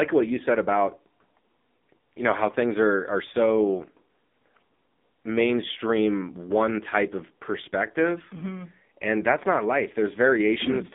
like what you said about you know how things are are so mainstream one type of perspective. Mm-hmm. And that's not life. There's variations